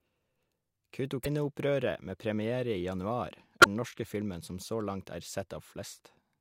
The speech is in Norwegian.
Kautokeinoopprøret, med première i januar, den norske filmen som så langt er sett av flest.